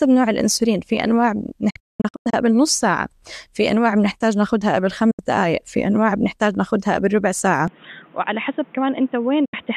نوع الانسولين في انواع بنحتاج ناخذها قبل نص ساعه في انواع بنحتاج ناخذها قبل خمس دقائق في انواع بنحتاج ناخذها قبل ربع ساعه وعلى حسب كمان انت وين رح تحقن